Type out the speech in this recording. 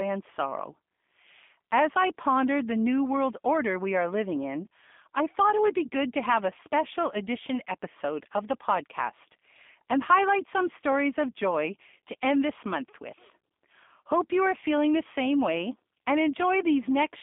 and sorrow. As I pondered the New World Order we are living in, I thought it would be good to have a special edition episode of the podcast and highlight some stories of joy to end this month with. Hope you are feeling the same way and enjoy these next